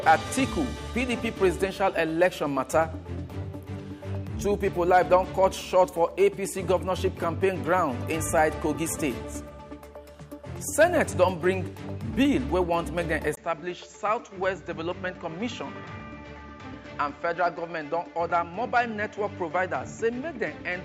Article PDP presidential election matter. Two people live don cut short for APC governorship campaign ground inside Kogi State. Senate don't bring bill wey want make them establish Southwest Development Commission and federal government don't order mobile network providers say make them end